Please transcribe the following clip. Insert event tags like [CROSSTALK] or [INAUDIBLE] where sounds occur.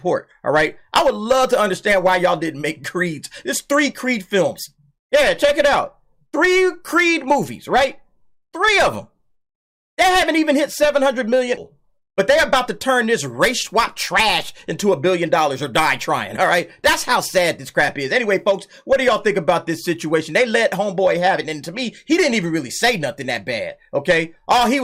support, all right? I would love to understand why y'all didn't make [LAUGHS] Creeds. There's three Creed films. Yeah, check it out three Creed movies, right? Three of them. They haven't even hit 700 million total. But they're about to turn this race swap trash into a billion dollars or die trying, all right? That's how sad this crap is. Anyway, folks, what do y'all think about this situation? They let homeboy have it, and to me, he didn't even really say nothing that bad, okay? All he